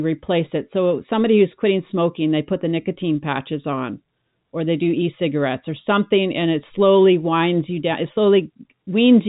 replace it so somebody who's quitting smoking they put the nicotine patches on or they do e-cigarettes or something and it slowly winds you down it slowly weans